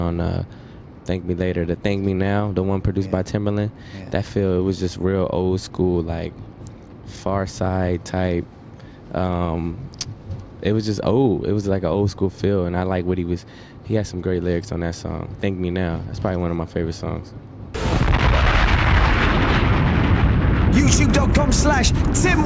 on. Uh, Thank Me Later, the Thank Me Now, the one produced yeah. by Timbaland. Yeah. That feel it was just real old school, like Pharcyde type, um, it was just old. It was like an old school feel, and I like what he was. He had some great lyrics on that song. Thank Me Now. That's probably one of my favorite songs. YouTube.com slash Tim